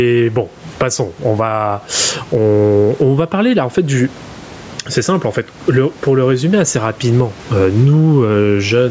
Mais bon, passons. On va, on, va parler là en fait du. C'est simple en fait. pour le résumer assez rapidement, euh, nous euh, jeunes